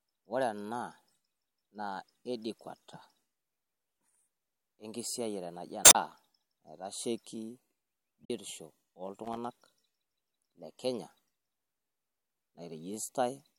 Ore ena naa headquarters enkisiayiare naji SHA naitasheki biotisho oo iltung`anak le Kenya. Nai register i